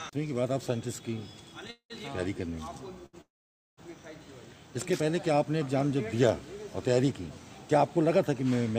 की बात आप साइंटिस्ट की तैयारी करने इसके पहले क्या आपने एग्ज़ाम जब दिया और तैयारी की क्या आपको लगा था कि मैं